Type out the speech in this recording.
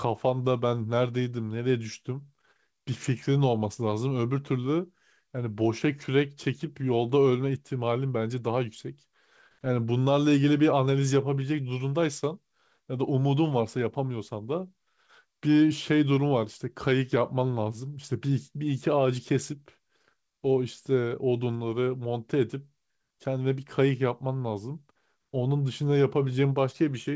kafanda ben neredeydim, nereye düştüm bir fikrin olması lazım. Öbür türlü yani boşa kürek çekip yolda ölme ihtimalin bence daha yüksek. Yani bunlarla ilgili bir analiz yapabilecek durumdaysan ya da umudun varsa yapamıyorsan da bir şey durum var işte kayık yapman lazım. İşte bir, bir iki ağacı kesip o işte odunları monte edip kendine bir kayık yapman lazım. Onun dışında yapabileceğin başka bir şey